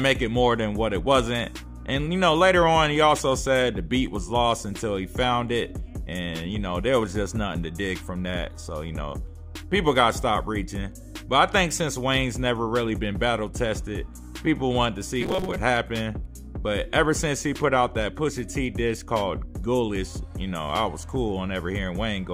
make it more than what it wasn't. And you know, later on, he also said the beat was lost until he found it. And you know, there was just nothing to dig from that. So you know, people got to stop reaching. But I think since Wayne's never really been battle tested, people wanted to see what would happen. But ever since he put out that Pusha T disc called Goulish, you know, I was cool on ever hearing Wayne go